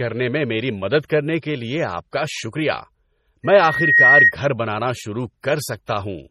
کرنے میں میری مدد کرنے کے لیے آپ کا شکریہ۔ میں آخر کار گھر بنانا شروع کر سکتا ہوں۔